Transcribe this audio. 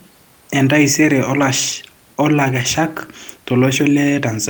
entaisere olakeshak tolosho le